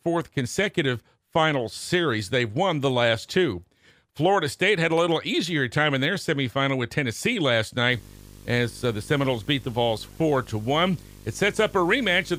fourth consecutive final series. They've won the last two. Florida State had a little easier time in their semifinal with Tennessee last night as uh, the Seminoles beat the Vols 4 to 1. It sets up a rematch of